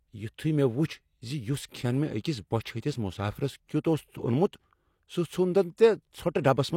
یتھے مےٚ وچھ ز یس کھین مےٚ أکس بۄچھہٕ ہتس مسٲفرس کیتھ اوس اوٚنمت سہ ژھن تٔمۍ ژھۄٹہٕ ڈبس